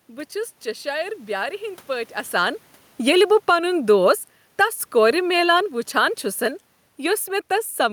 بہٕ چھس چیشایر بیٲرِ ہنٛدِۍ پٲٹھۍ اسان ییٚلہ بہٕ پنٗن دوست تس کورِ میلان وٕچھان چھُسن یۄسہٕ مےٚ تس سمکھٲومژ